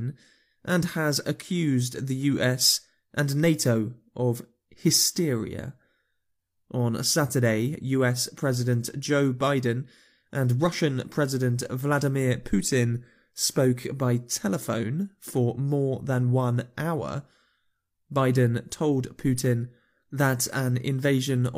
and has accused the US and NATO of hysteria. On Saturday, US President Joe Biden and Russian President Vladimir Putin spoke by telephone for more than one hour. Biden told Putin that an invasion